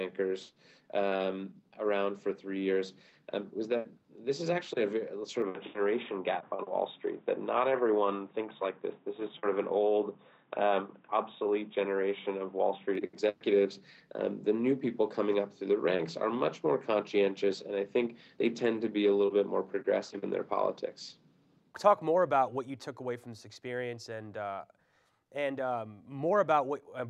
bankers um, around for three years, um, was that this is actually a very, sort of a generation gap on Wall Street, that not everyone thinks like this. This is sort of an old, um, obsolete generation of Wall Street executives. Um, the new people coming up through the ranks are much more conscientious, and I think they tend to be a little bit more progressive in their politics talk more about what you took away from this experience and uh, and um, more about what